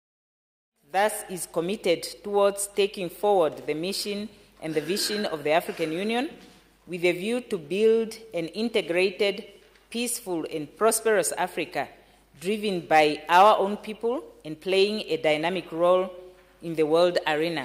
government thus is committed towards taking forward the mission and the vision of the African Union with a view to build an integrated, peaceful and prosperous Africa driven by our own people and playing a dynamic role in the world arena.